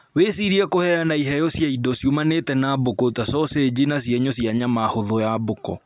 Wĩcirie kuheana iheo cia indo ciumaine na mbũkũ ta soseji na cienyũ cia nyama hũthũ ya mbũkũ